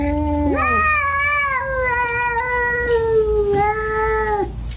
Lala